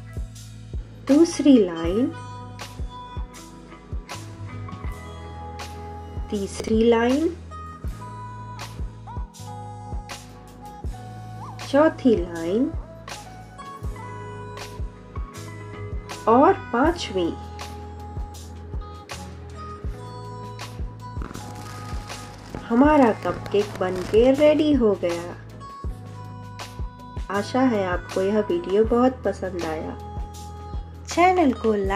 दूसरी लाइन तीसरी लाइन चौथी लाइन और पांचवी हमारा कपकेक बनके रेडी हो गया आशा है आपको यह वीडियो बहुत पसंद आया चैनल को